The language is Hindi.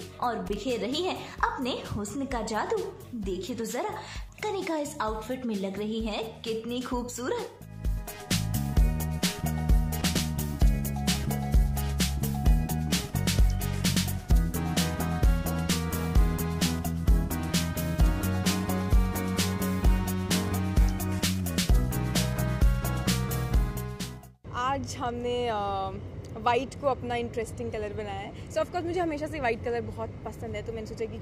और बिखेर रही है अपने हुस्न का जादू देखिए तो जरा कनिका इस आउटफिट में लग रही है कितनी खूबसूरत हमने वाइट को अपना इंटरेस्टिंग कलर बनाया है सो ऑफकोर्स मुझे हमेशा से वाइट कलर बहुत पसंद है तो मैंने सोचा कि